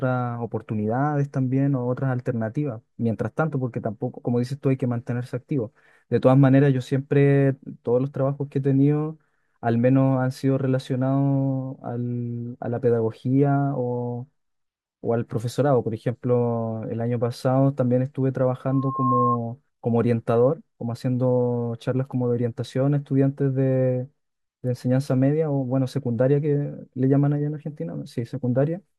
otras oportunidades también o otras alternativas, mientras tanto, porque tampoco, como dices tú, hay que mantenerse activo. De todas maneras, yo siempre, todos los trabajos que he tenido, al menos han sido relacionados al- a la pedagogía o o al profesorado. Por ejemplo, el año pasado también estuve trabajando como, como orientador, como haciendo charlas como de orientación a estudiantes de, de enseñanza media o, bueno, secundaria que le llaman allá en Argentina, ¿no? sí, secundaria.